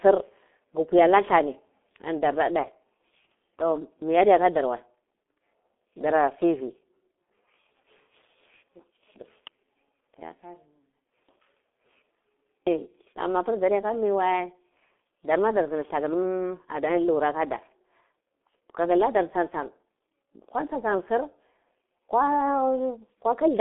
ntsir gu pwi ala dlah ni ani dardo deh to mi adi yakadar wai dara sivi mapir dzadiyaka mi wai darma dai zindi apir dlakir dur ada lura akadar kagu dladu. tsantsan ko tsan tsan tsir ko kilda